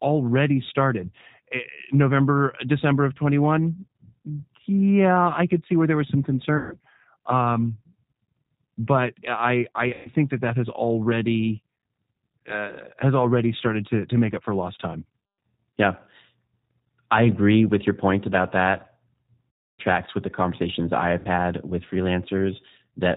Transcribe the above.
already started. Eh, November, uh, December of 21. Yeah, I could see where there was some concern. Um, but I, I, think that that has already uh, has already started to, to make up for lost time. Yeah. I agree with your point about that. tracks with the conversations I have had with freelancers that